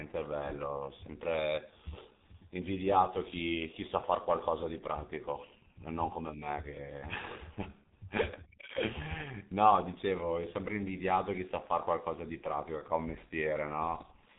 bello. Ho Sempre invidiato chi, chi sa far qualcosa di pratico, e non come me che... No, dicevo, è sempre invidiato chi sa far qualcosa di pratico, che ha un mestiere, no?